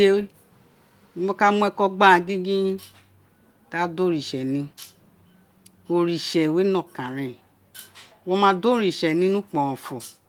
wo ka mu eko gba ghan gingin di ghan da oritse ni oritse we nokan ren wo ma da oritse ni ukpé ọrọnfọ